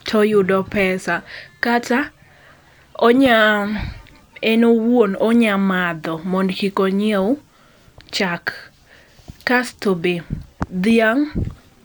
to oyudo pesa. Kata onya, en owuon onya madho mondo kik onyiew chak. Kasto be, dhiang'